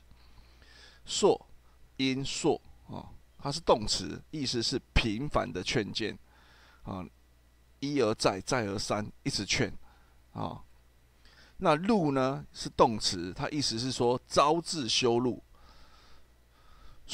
，“硕”音“硕”啊，它是动词，意思是频繁的劝谏啊，一而再，再而三，一直劝啊。那路呢是动词，它意思是说招致修路。